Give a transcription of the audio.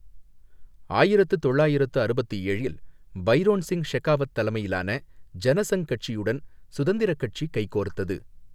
ஆயிரத்து தொள்ளாயிரத்து அறுபத்து ஏழில் பைரோன் சிங் ஷெகாவத் தலைமையிலான ஜனசங்க் கட்சியுடன் சுதந்திரக் கட்சி கைகோர்த்தது.